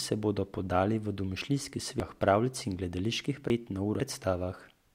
se bodo podali v domišljijski svet na urah pravljic in gledaliških predstavah.